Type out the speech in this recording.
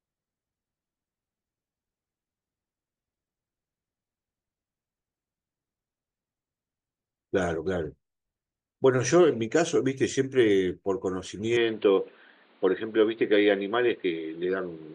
claro, claro. Bueno, yo en mi caso, viste, siempre por conocimiento, por ejemplo, viste que hay animales que le dan